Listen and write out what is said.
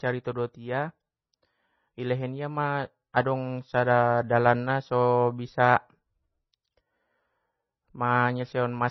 marcarito dohot ia! Ilehen ia ma adong sada dalanna so bisa, manyeleseion